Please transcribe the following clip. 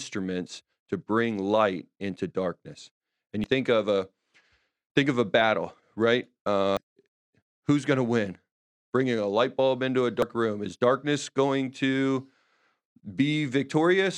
instruments to bring light into darkness. And you think of a think of a battle, right? Uh, who's going to win? Bringing a light bulb into a dark room. Is darkness going to be victorious